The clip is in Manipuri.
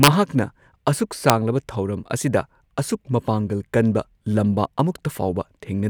ꯃꯍꯥꯛꯅ ꯑꯁꯨꯛ ꯁꯥꯡꯂꯕ ꯊꯧꯔꯝ ꯑꯁꯤꯗ ꯑꯁꯨꯛ ꯃꯄꯥꯡꯒꯜ ꯀꯟꯕ ꯂꯝꯕꯥ ꯑꯃꯨꯛꯇ ꯐꯥꯎꯕ ꯊꯦꯡꯅꯗ꯭ꯔꯤ꯫